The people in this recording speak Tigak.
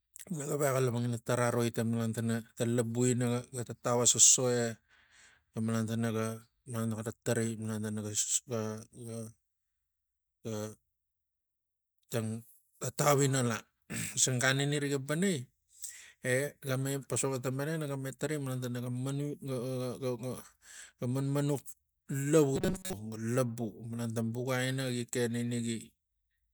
naga vex a xalapang ina tarai avoi malan tana ta labuina ga tatan asoso e ga malan tana ga malan tana xara tarai malan tana ga- ga- ga tang tatau ina ia xisana gan ini riga banai ega ma posox lo tang bana e naga me tarai malan bugaina gi ken ini gi-